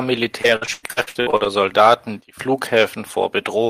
paramilitärische Kräfte oder Soldaten die Flughäfen vor Bedrohungen.